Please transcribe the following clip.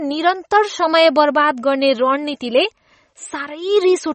निरन्तर समय बर्बाद गर्ने रणनीतिले साह्रै रिस